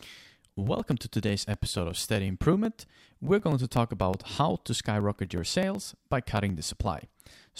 Welcome to today's episode of Steady Improvement. We're going to talk about how to skyrocket your sales by cutting the supply.